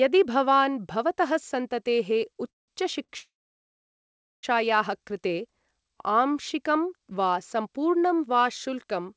यदि भवान् भवतः सन्ततेः उच्चशिक्षायाः कृते, आंशिकं वा सम्पूर्णं वा शुल्कं